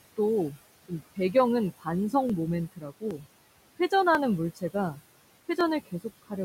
곡도 좀 배경은 관성 모멘트라고 회전하는 물체가 회전을 계속하려고